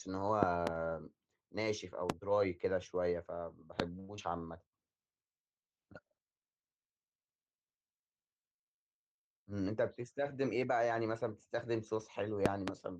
ان هو ناشف او دراي كده شويه فبحبوش عامه أمم، انت بتستخدم ايه بقى يعني مثلا بتستخدم صوص حلو يعني مثلا